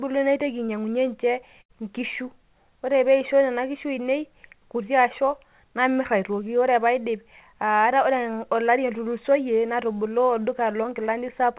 peebulu naitoki ainyangunyie nye nkishu ore peisho nona kishu ainei aiu irkuti asho namir aitoki ore paidip aa ore olari otulusoyie natobolo olduka lonkilani sapuk